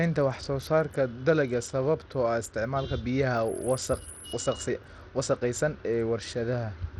wax-soo-saarka dalagga sababtoo ah isticmaalka biyaha wasakhaysan ee warshadaha.